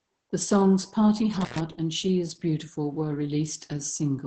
The songs "Party Hard" and "She Is Beautiful" were released as singles.